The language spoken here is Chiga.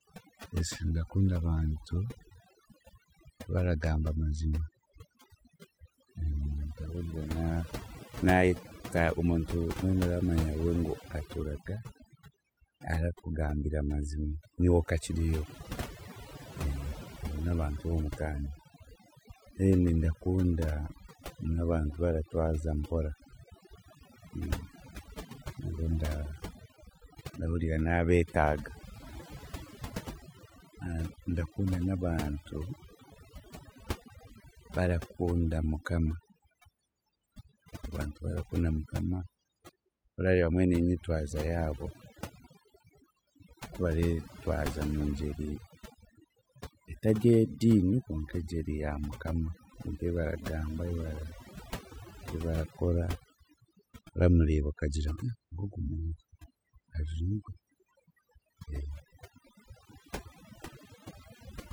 Ndakunda abantu baragamba amazima, ndahurira na- naayeta omuntu mbwenu oramanya we ngu atuuraga arakugambira amazima niiwe okakireeba, abo n'abantu b'omutaano. Then ndakunda n'abantu baratwaza mpora, nabo nda- ndahurira naabeetaaga. Ndakunda n'abantu barakunda Mukama, abantu barakunda Mukama orareeba mbwenu enyetwaza yaabo, ku bareetwaza mungyeri etarye ey'ediini konka engyeri ya Mukama, ebi baragamba, ebi bara ebibarakora, oramureeba okagira ngu ng'ogu muntu ajunigwe